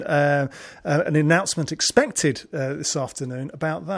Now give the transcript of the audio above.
uh, uh, an announcement expected uh, this afternoon about